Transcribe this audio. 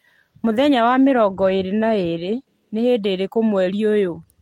muthenya wa mĩrongo ĩĩrĩ na ĩĩrĩ ni hĩndĩ ĩrĩkũ mweri ũyũ